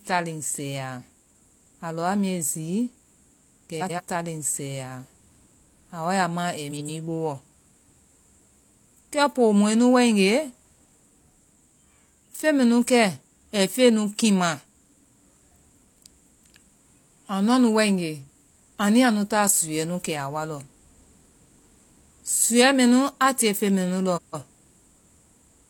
ta len sɛ ya. Aa wa ya ma ai miɛ ii boɔ. Kɛ poo mɔɛ nu wae nge, feŋ mɛ nu kɛ̀ ai feŋnu kima, anua nu wa nge, anu ya nu ta suuɛ kɛ a wa lɔ. Suuɛ mɛ nu a tie feŋ mɛ nu lɔ,